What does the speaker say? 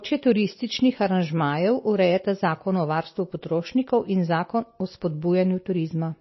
turističnih aranžmajev urejata Zakon o varstvu potrošnikov in Zakon o spodbujanju turizma.